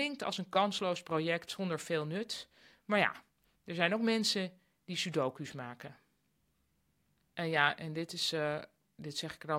klinkt als een kansloos project zonder veel nut, maar ja, er zijn ook mensen die sudoku's maken. En ja, en dit is, eh, dit zeg ik er dan